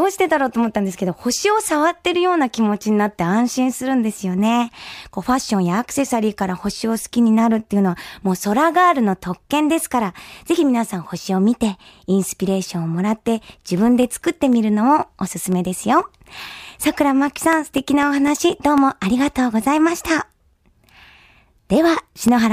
うしてだろうと思ったんですけど、星を触ってるような気持ちになって安心するんですよね。こうファッションやアクセサリーから星を好きになるっていうのは、もう空ガールの特権ですから、ぜひ皆さん星を見て、インスピレーションをもらって、自分で作ってみるのもおすすめですよ。桜まきさん、素敵なお話、どうもありがとうございました。では、篠原